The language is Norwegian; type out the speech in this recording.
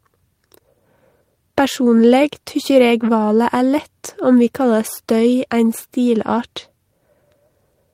Personleg tykkjer eg valet er lett, om vi kallar støy ein stilart.